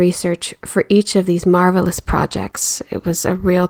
research for each of these marvelous projects. It was a real